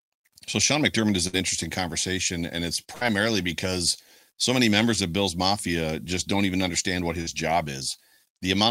So Sean McDermott is an interesting conversation, and it's primarily because so many members of Bill's Mafia just don't even understand what his job is the amount